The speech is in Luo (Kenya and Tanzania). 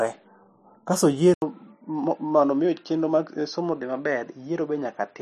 Kasto yiero mondo mi chenro mar somo odhi maber yiero be nyaka